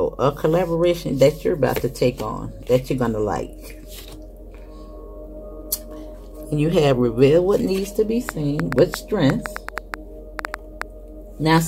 or collaboration that you're about to take on that you're going to like. And you have revealed what needs to be seen with strength. Now,